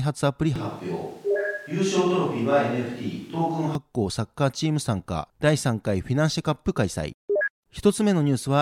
発アプリ発表。優勝トロフィーは NFT、トークン発行サッカーチーム参加、第3回フィナンシェカップ開催。一つ目のニュースは